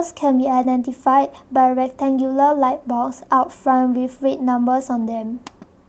can be identified by a rectangular light box out front with red numbers on them